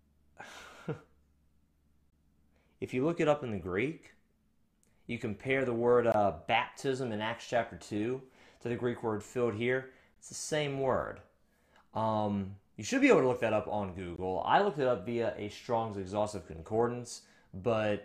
if you look it up in the Greek, you compare the word uh, baptism in Acts chapter 2 to the Greek word filled here, it's the same word. Um, you should be able to look that up on Google. I looked it up via a Strong's Exhaustive Concordance, but